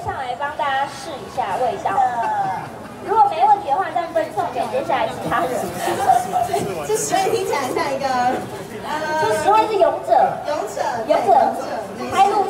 上来帮大家试一下味道。送给接下来其他人。这十位听起来像一个，呃，这十位是勇者，勇者，勇者，开路